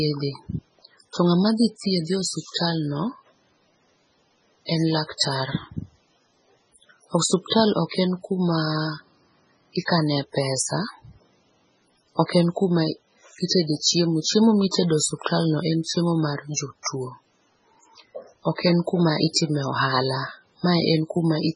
to ng'ama dhi thiedhi e ospiptal no en laktar. Osiptal ok en ku ma ikane pesa , ok en kuma itede e chiemo, chiemo mi itede e ospital no en chiemo mar jotuo. Ok en ku ma itime ohala, ma en kuma